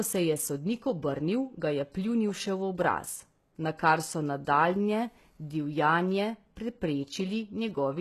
se je sodnik obrnil, ga je pljunil še v obraz, nakar so nadaljnje divjanje preprečili njegovi